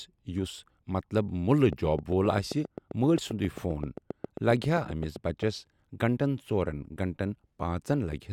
یُس ملطب مُلہٕ جاب وول آسہِ مٲلۍ سُنٛدُے فون لگہِ ہا أمِس بچس گنٛٹن ژورن گںٛٹن پانٛژن لگہِ